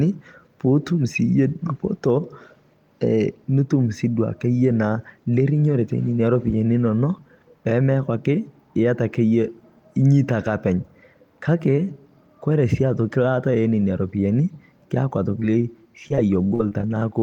piitum sii yie dupotoo nutum sii duake yie naa rinyorotee enenenia ropiyani inonoo pemeaku akee inyeitaa ake apeny kakee kore siakee laata enenia ropiyani keaku otoki siai ogol tanaaku